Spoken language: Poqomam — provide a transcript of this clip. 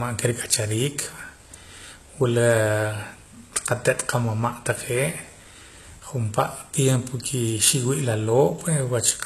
ka rik'achariik wilaa qatet' qamama' taqee' junpa' tiempo kii xi'wii' laloo' pue wach